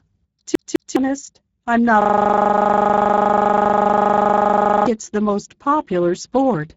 To honest, I'm not it's the most popular sport.